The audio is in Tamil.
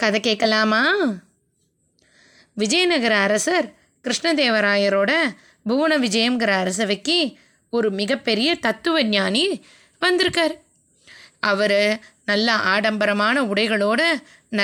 கதை கேட்கலாமா விஜயநகர அரசர் கிருஷ்ணதேவராயரோட புவன விஜயங்கிற அரசவைக்கு ஒரு மிகப்பெரிய தத்துவ ஞானி வந்திருக்கார் அவர் நல்ல ஆடம்பரமான உடைகளோட